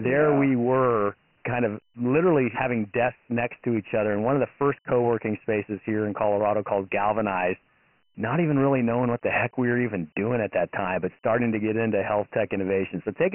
There yeah. we were kind of literally having desks next to each other in one of the first co working spaces here in Colorado called Galvanize, not even really knowing what the heck we were even doing at that time, but starting to get into health tech innovation. So take